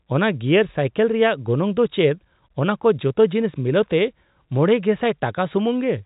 ᱚᱱᱟ gear cycle ᱨᱮᱭᱟᱜ ᱜᱚᱱᱚᱝ ᱫᱚ ᱪᱮᱫ ᱚᱱᱟᱠᱚ ᱡᱚᱛᱚ ᱡᱤᱱᱤᱥ ᱢᱤᱞᱟᱹᱣᱛᱮ ᱕᱐᱐᱐ ᱴᱟᱠᱟ ᱥᱩᱢᱩᱝ ᱜᱮ